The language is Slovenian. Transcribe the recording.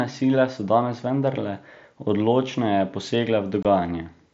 sile so danes vendarle odločneje posegle v dogajanje.